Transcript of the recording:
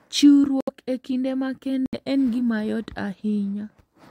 Chiwruok e kinde makende en gima yot ahinya.